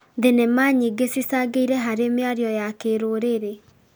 Thenema nyingĩ cicangĩire harĩ mĩario ya kĩrũrĩrĩ.